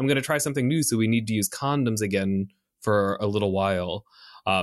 I'm going to try something new. So we need to use condoms again for a little while.